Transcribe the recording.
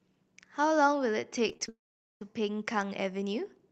how long will it take to Peng Kang Avenue